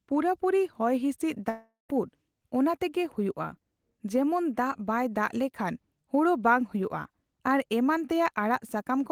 ᱯᱩᱨᱟᱹᱼᱯᱩᱨᱤ ᱦᱚᱭ ᱦᱤᱸᱥᱤᱫ ᱡᱟᱹᱯᱩᱫ ᱚᱱᱟ ᱛᱮᱜᱮ ᱦᱩᱭᱩᱜᱼᱟ᱾ ᱡᱮᱢᱚᱱ ᱫᱟᱜ ᱵᱟᱭ ᱫᱟᱜ ᱞᱮᱠᱷᱟᱱ ᱦᱳᱲᱳ ᱵᱟᱝ ᱦᱩᱭᱩᱜᱼᱟ, ᱟᱨᱚ ᱮᱢᱟᱱ ᱛᱮᱭᱟᱜ ᱟᱲᱟᱜ ᱥᱟᱠᱟᱢ